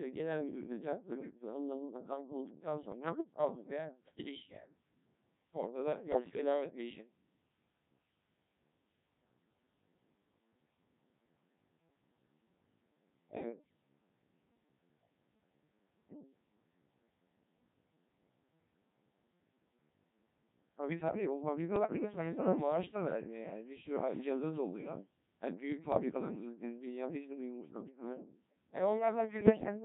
genel müdürle, cartla, curtla onunla bununla kanka olduktan sonra Avrupa'ya gidiş yani. Orada da mühendisliğe devam etme işi. Evet. Tabii tabii o fabrikalar bir de sadece sana maaş da vermiyor yani. Bir sürü ayrıcalığı da oluyor. Hani büyük fabrikaların özellikle hani dünyada ismi duyulmuş fabrikaların. Hani onlardan birine kendini